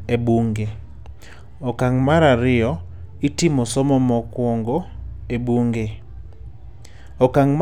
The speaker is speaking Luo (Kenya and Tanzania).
e bunge. Okang' mar ariyo, itimo somo mokwongo e bunge. Okang,